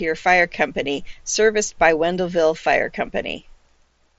fire company serviced by Wendelville Fire company.